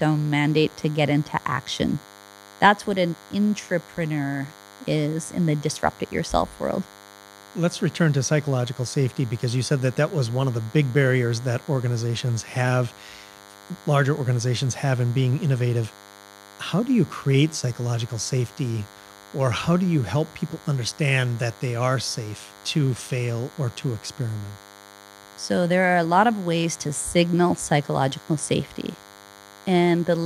down mandate to get into action. That's what an entrepreneur is in the disrupt it yourself world. Let's return to psychological safety because you said that that was one of the big barriers that organizations have larger organizations have in being innovative, how do you create psychological safety or how do you help people understand that they are safe to fail or to experiment? So, there are a lot of ways to signal psychological safety. And the